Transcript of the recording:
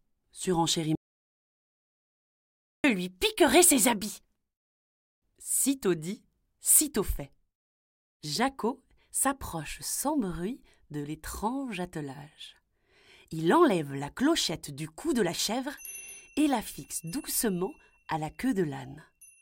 surenchérit lui piquerai ses habits. Sitôt dit, sitôt fait. Jaco s'approche sans bruit de l'étrange attelage. Il enlève la clochette du cou de la chèvre et la fixe doucement à la queue de l'âne.